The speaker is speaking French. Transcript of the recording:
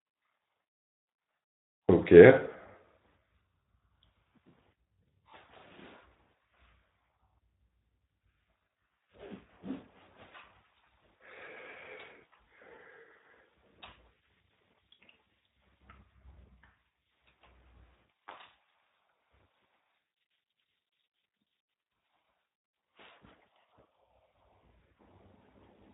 Ok. Et